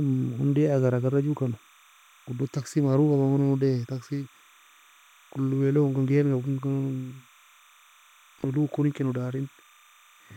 onday agar agara jue keno, odog taxi marofagon geno taxi kolowea longa konkeno, gailka konkenon, nolo konikeno darin,